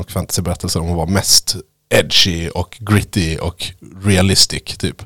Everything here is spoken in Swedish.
och fantasyberättelser om att vara mest edgy och gritty och realistic. Typ.